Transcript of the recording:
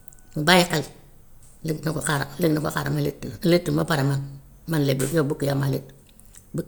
mu bàyyi xel, lëg ne ko xaaral, lëg ne ko xaaral ma létt la, létt ma ba pare man ma le- yow bukki ma létt, bukki